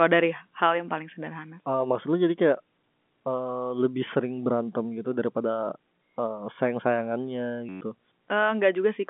kalau dari hal yang paling sederhana. Uh, maksud lu jadi kayak uh, lebih sering berantem gitu daripada uh, eh, sayang sayangannya gitu. Uh, enggak juga sih